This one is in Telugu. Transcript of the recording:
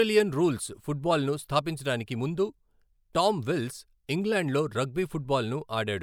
ఆస్ట్రేలియన్ రూల్స్ ఫుట్బాల్ను స్థాపించడానికి ముందు టామ్ విల్స్ ఇంగ్లాండ్లో రగ్బీ ఫుట్బాల్ను ఆడాడు.